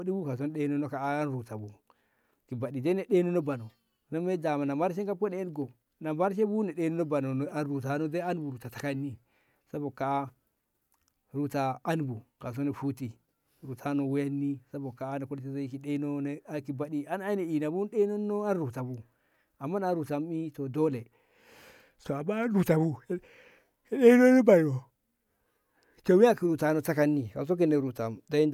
moɗi bu kauso na ɗeinonno kaa'a an ruta bu ki baɗi dai ni ɗeinanno bano sai damana ni marshe na ni marshe bu ni ɗeinanno kaa'a ni huti sabo kaa'a ni huti ruta andi bu ni huti ruta no wuyanni sabo kaa'a ni kolshe zoi ki ɗeinannonne ba ki baɗi ai ni rutabu amma na na rutai to dole to amma an ruta bu ni ɗeinonno bano ta miya ruta no takanni Deyi